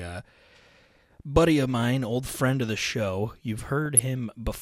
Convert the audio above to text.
uh, buddy of mine, old friend of the show. You've heard him